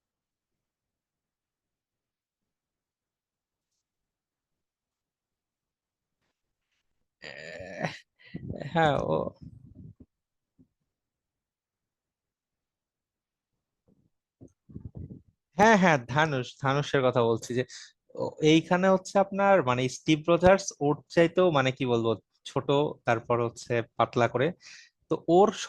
আহ, হ্যাঁ ও হ্যাঁ হ্যাঁ ধানুষ ধানুষের কথা বলছি যে ও- এইখানে হচ্ছে আপনার মানে স্টিভ রজার্স ওর চাইতেও মানে কি বলবো ছোট তারপর হচ্ছে পাতলা করে তো ওর